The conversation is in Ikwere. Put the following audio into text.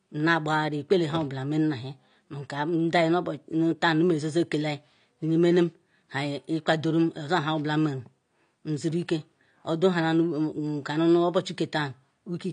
nnagbahuri Ikwele nha-obula me nnanyi nka ndayi nuobuchi nu taa nmezizi yekelayi nemem ha kwadurum oza nha-obula merum nzirike oduhanam nkanu obuchi ketaan